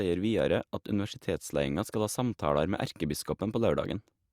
seier vidare at universitetsleiinga skal ha samtalar med erkebiskopen på laurdagen.